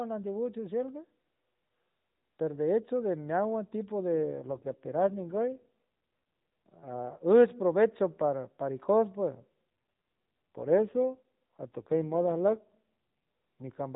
naguay pero de echo de meowan tipo de lo que asperas ngoy, gos provechno para ikoots pues por eso atukey moda look nicambajats